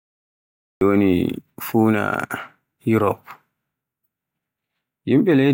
woni fuuna Yurof, yimɓe leydi